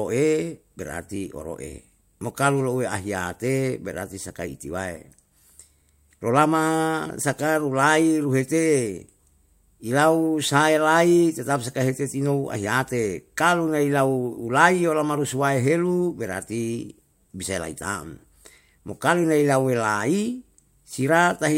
oro'e berarti oro'e, kalu saka ahiyate, berarti saka itiwae, rolama saka rulai ruhete ila sae lai tetap saka hete tinio ahiyate kalu nau ilai yolama rusuwaehelu berarti bisa lai tam, mo kalu nai elawe lai, sira